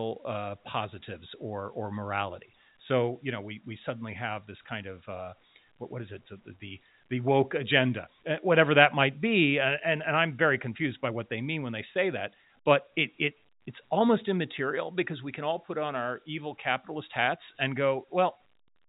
uh, positives or, or morality. So, you know, we, we suddenly have this kind of uh, what, what is it the the woke agenda eh, whatever that might be and and i'm very confused by what they mean when they say that but it it it's almost immaterial because we can all put on our evil capitalist hats and go, well,